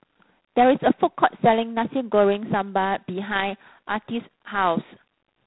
there is a food court selling Nasi Goreng Sambal behind Artie's house